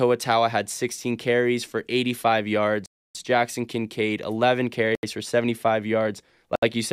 Toa Taua had 16 carries for 85 yards. Jaxson Kincaide, 11 carries for 75 yards. Like you